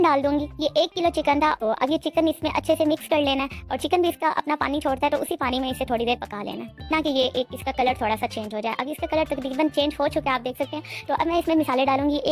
डाल दूंगी ये एक किलो चिकन था और अब ये चिकन इसमें अच्छे से मिक्स कर लेना है और चिकन भी इसका अपना पानी छोड़ता है तो उसी पानी में इसे थोड़ी देर पका लेना ना कि ये एक इसका कलर थोड़ा सा चेंज हो जाए अब इसका कलर तकरीबन चेंज हो चुका है आप देख सकते हैं तो अब मैं इसमें मिसाले डालूंगी